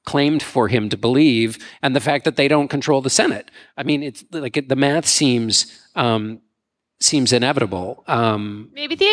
claimed for him to believe, and the fact that they don't control the Senate. I mean, it's like the math seems um, seems inevitable. Um, maybe the